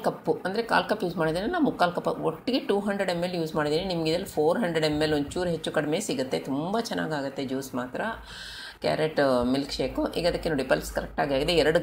ಕಪ್ಪು ಅಂದರೆ ಕಾಲು cup use ಮಾಡಿದ್ದೀನಿ ನಾನು ಮುಕ್ಕಾಲು ಕಪ್ಪು ಒಟ್ಟಿಗೆ two hundred M L use ಮಾಡಿದ್ದೀನಿ ನಿಮಗೆ ಇದರಲ್ಲಿ ಫೋರ್ ಹಂಡ್ರೆಡ್ ಎಮ್ ಎಲ್ ಒಂಚೂರು ಹೆಚ್ಚು ಕಡಿಮೆ ಸಿಗುತ್ತೆ ತುಂಬ ಚೆನ್ನಾಗಾಗುತ್ತೆ ಜ್ಯೂಸ್ ಮಾತ್ರ ಕ್ಯಾರೆಟ್ ಮಿಲ್ಕ್ ಶೇಕು ಈಗ ಅದಕ್ಕೆ ನೋಡಿ ಪಲ್ಸ್ ಕರೆಕ್ಟಾಗಿ ಆಗಿದೆ ಎರಡು